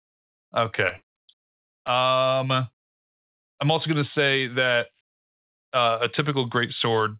Okay. Um, I'm also going to say that uh, a typical great sword